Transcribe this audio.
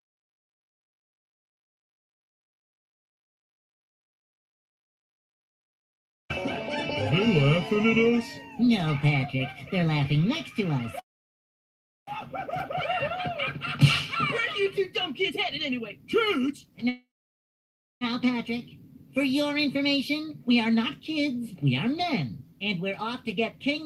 they laughing at us? No, Patrick. They're laughing next to us. Where are you two dumb kids headed, anyway? Church? Now, Patrick, for your information, we are not kids, we are men. And we're off to get King